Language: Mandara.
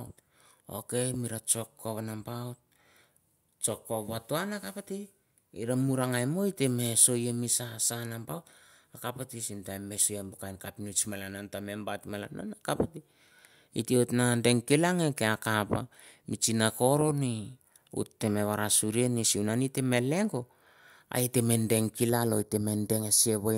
okmi ra tsok kov nambaut, tsok kov vato an akapatei ra murangai mo ite me soemi sasa nambaut okapate sim taim e soe bu kain kapinots malan an ta me bait malan an akapate, i te oit na deng kila nge ka akap mi tsinakor, ni, ute me varasuri. a ete me leong a i te mee deng kilal o et te me deng sevan